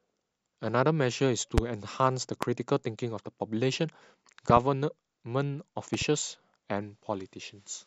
another measure is to enhance the critical thinking of the population government officials and politicians